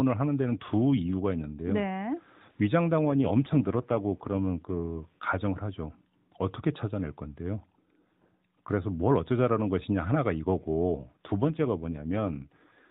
하는 데는 두 이유가 있는데요. 네. 위장 당원이 엄청 늘었다고 그러면 그 가정을 하죠. 어떻게 찾아낼 건데요? 그래서 뭘 어쩌자라는 것이냐 하나가 이거고 두 번째가 뭐냐면